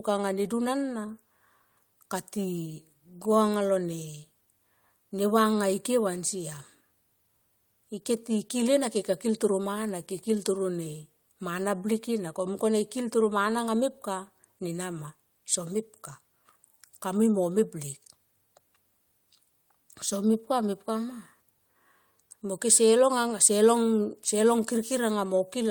puka nga nedunana kati gua anga lone ne va nga ike van siam ike ti kil ena ike ka kil toro mana ke kil toro ne mana nga mepka som mepka mepka ma mo se long kirkir anga mo kiling